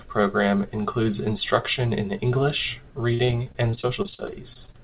program includes instruction in English, reading and social studies.